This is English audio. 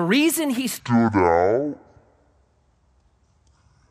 reason he stood out